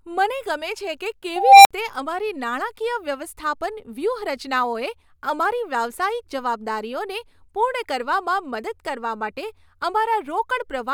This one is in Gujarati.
મને ગમે છે કે કેવી રીતે અમારી નાણાકીય વ્યવસ્થાપન વ્યૂહરચનાઓએ અમારી વ્યવસાયિક જવાબદારીઓને પૂર્ણ કરવામાં મદદ કરવા માટે અમારા રોકડ